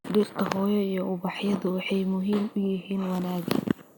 Dhirta hooyo iyo ubaxyadu waxay muhiim u yihiin wanaagga